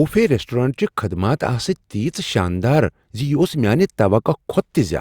buffet ریسٹورینٹچہِ خدمات آسہٕ تیژٕ شاندار زِ یہِ اوس میٛانہِ توقع کھۄتہٕ